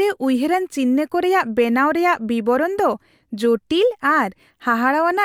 ᱨᱮ ᱩᱭᱦᱟᱹᱨᱟᱱ ᱪᱤᱱᱦᱟᱹ ᱠᱚ ᱨᱮᱭᱟᱜ ᱵᱮᱱᱟᱣ ᱨᱮᱭᱟᱜ ᱵᱤᱵᱚᱨᱚᱱ ᱫᱚ ᱡᱚᱴᱤᱞ ᱟᱨ ᱦᱟᱦᱟᱲᱟᱣᱟᱱ